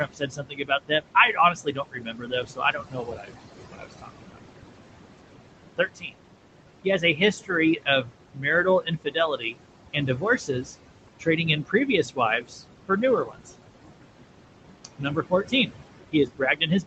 Trump said something about them. I honestly don't remember though, so I don't know what I what I was talking about here. 13. He has a history of marital infidelity and divorces, trading in previous wives for newer ones. Number 14. He has bragged in his books